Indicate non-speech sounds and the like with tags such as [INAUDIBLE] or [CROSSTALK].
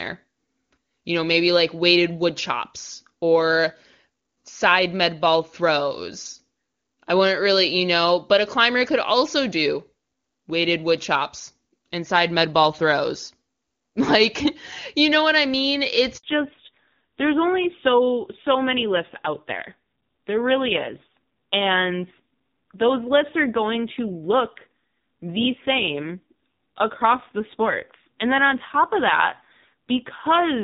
there. You know, maybe like weighted wood chops or side med ball throws. I wouldn't really, you know, but a climber could also do weighted wood chops and side med ball throws. [LAUGHS] Like, you know what I mean? It's just there's only so so many lifts out there. There really is. And those lifts are going to look the same across the sports. And then on top of that, because